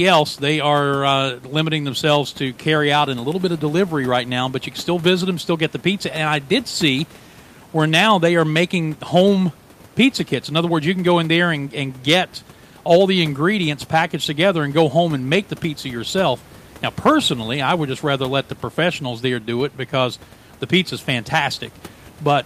else, they are uh, limiting themselves to carry out and a little bit of delivery right now, but you can still visit them, still get the pizza. And I did see where now they are making home pizza kits. In other words, you can go in there and, and get all the ingredients packaged together and go home and make the pizza yourself. Now, personally, I would just rather let the professionals there do it because the pizza's fantastic. But